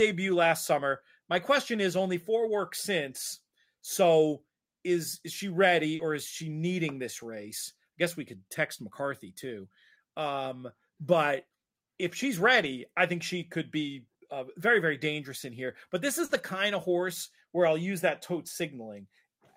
debut last summer. My question is only four works since, so is is she ready or is she needing this race? I guess we could text McCarthy too. Um, but if she's ready, I think she could be uh, very very dangerous in here. But this is the kind of horse where I'll use that tote signaling.